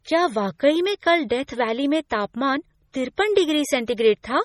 क्या वाकई में कल डेथ वैली में तापमान तिरपन डिग्री सेंटीग्रेड था?